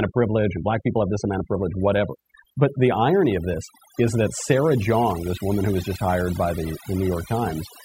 of privilege, and black people have this amount of privilege, whatever. But the irony of this is that Sarah Jeong, this woman who was just hired by the, the New York Times,